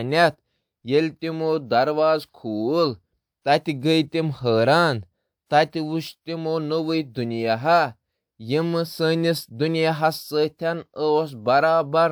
ییٚلہِ تِم یہِ دروازٕ کھولان چھِ، تِمَن چھُ أکِس نٔوِس دُنیاہَس سۭتۍ مُقابلہٕ یِوان کرنہٕ یُس تِہنٛدِس پننِس دُنیاہَس س